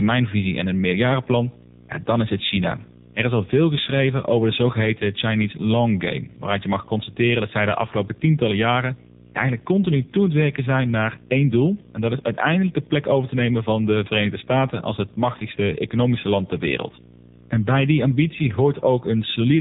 termijnvisie en een meerjarenplan, ja, dan is het China. Er is al veel geschreven over de zogeheten Chinese long game, waaruit je mag constateren dat zij de afgelopen tientallen jaren eigenlijk continu toe het werken zijn naar één doel. En dat is uiteindelijk de plek over te nemen van de Verenigde Staten als het machtigste economische land ter wereld. En bij die ambitie hoort ook een solide,